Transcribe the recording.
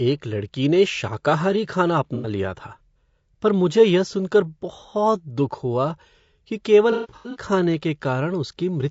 एक लड़की ने शाकाहारी खाना अपना लिया था पर मुझे यह सुनकर बहुत दुख हुआ कि केवल फल खाने के कारण उसकी मृत्यु